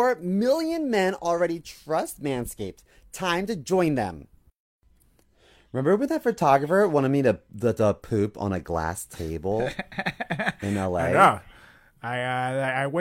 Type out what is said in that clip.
million men already trust Manscaped. Time to join them. Remember when that photographer wanted me to, to, to poop on a glass table in LA? I know. I, uh, I